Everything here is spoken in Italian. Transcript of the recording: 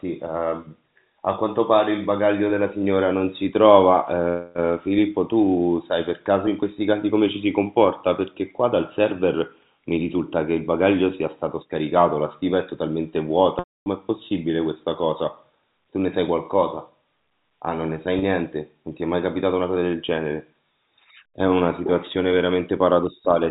sì, eh, a quanto pare il bagaglio della signora non si trova. Eh, eh, Filippo, tu sai per caso in questi casi come ci si comporta? Perché qua dal server mi risulta che il bagaglio sia stato scaricato, la stiva è totalmente vuota, com'è possibile questa cosa? Tu ne sai qualcosa? Ah, non ne sai niente? Non ti è mai capitata una cosa del genere? È una situazione veramente paradossale,